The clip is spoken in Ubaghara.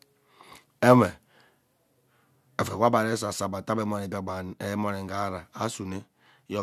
nwe oven wee abe ave esasa abe etaa ebe emone biakpann emone nghara asune nyene